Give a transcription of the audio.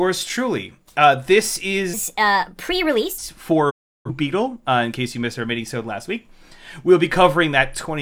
yours truly. Uh, this is uh, pre-released for Beetle. Uh, in case you missed our mini episode last week, we'll be covering that